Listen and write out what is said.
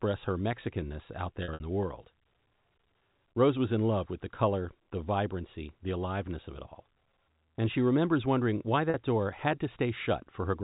express her Mexicanness out there in the world. Rose was in love with the color, the vibrancy, the aliveness of it all. And she remembers wondering why that door had to stay shut for her